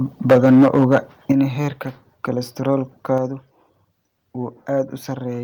badan ma oga in heerka kolestaroolkoodu uu aad u sarreeyo.